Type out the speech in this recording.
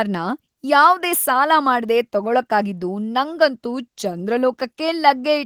ಕಾರ್‌ನ ಯಾವ್ದೇ ಸಾಲ ಮಾಡ್ದೆ ತಗೊಳಕ್ಕಾಗಿದ್ದು ನಂಗಂತೂ ಚಂದ್ರಲೋಕಕ್ಕೇ ಲಗ್ಗೆ